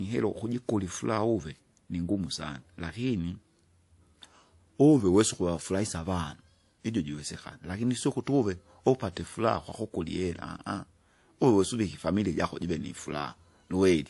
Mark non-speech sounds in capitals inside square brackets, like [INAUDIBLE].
ukujikula ifuraha uve, ningumu sana, lakini, uve uwesa ukuvafurahisa avanu [NOISE] ijo jiwesekana, lakini sio uve upate upate ifuraha kwakukula ihera. [HESITATION] Uwe uwesa uvike ifamilia jako jive nifuraha, [NOISE] lueri,